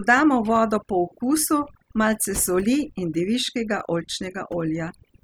Dodamo vodo po okusu, malce soli in deviškega oljčnega olja.